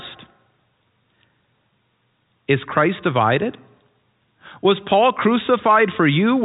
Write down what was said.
Is Christ divided? Was Paul crucified for you?